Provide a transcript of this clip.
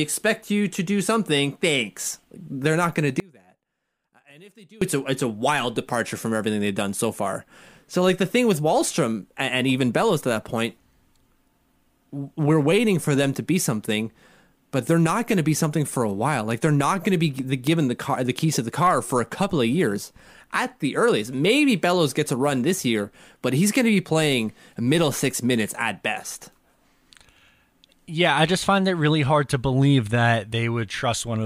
expect you to do something. Thanks. They're not going to do it's a, it's a wild departure from everything they've done so far. So, like the thing with Wahlstrom and even Bellows to that point, we're waiting for them to be something but they're not going to be something for a while. Like they're not going to be given the car, the keys to the car for a couple of years at the earliest. Maybe Bellows gets a run this year, but he's going to be playing middle six minutes at best. Yeah, I just find it really hard to believe that they would trust one of